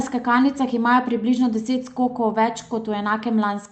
skakalnicah imajo približno deset skokov več kot v enakem lanskem